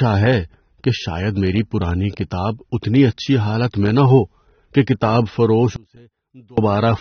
ہے کہ شاید میری پرانی کتاب اتنی اچھی حالت میں نہ ہو کہ کتاب فروش اسے دوبارہ